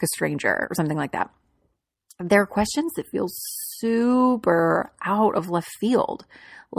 a stranger or something like that, there are questions that feel super out of left field.